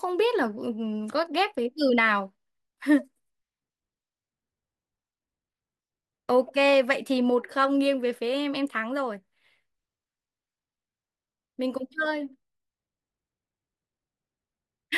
không biết là gũ- ừ, có ghép với từ nào. Ok, vậy thì một không nghiêng về phía em, em thắng rồi. Mình cũng chơi.